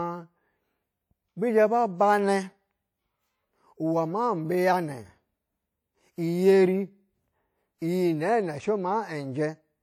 ma bi zhɛ ba banɛ uwɛ maa mbiyanɛ, i yeri iyi nɛɛnɛ shɛ n njɛ.